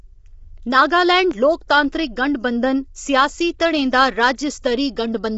नागालैंड लोकतांत्रिक गंढ बंधन सियासी धड़ें दा राज्य स्तरी गंढ